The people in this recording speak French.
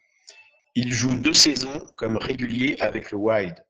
Il joue deux saisons comme régulier avec le Wild.